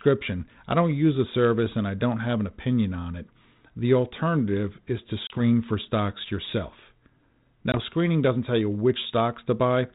subscription. I don't use the service and I don't have an opinion on it. The alternative is to screen for stocks yourself. Now, screening doesn't tell you which stocks to buy,